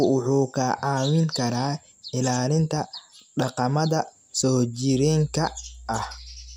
wuxuu kaa caawin karaa ilaalinta dhaqamada soo jireenka ah.